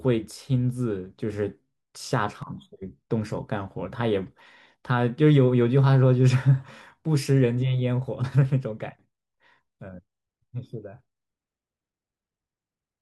会亲自就是下场去动手干活儿他也他就有有句话说就是 不食人间烟火的那种感觉。是的。